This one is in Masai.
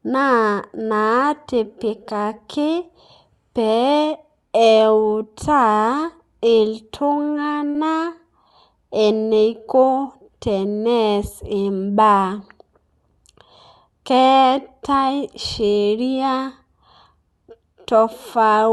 naa natipikaki pee eutaaa eltung'ana eneikoo tene ees ebaya. Keeta sheria [c]tofauti